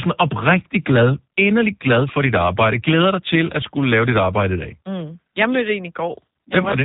sådan oprigtig glad, inderlig glad for dit arbejde, glæder dig til at skulle lave dit arbejde i dag. Mm. Jeg mødte en i går. Jeg Hvem var, var det?